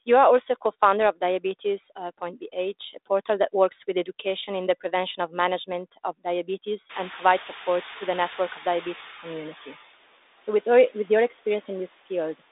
You are also co founder of Diabetes uh, Point BH, a portal that works with education in the prevention of management of diabetes and provides support to the network of diabetes community. So, with, with your experience in this field,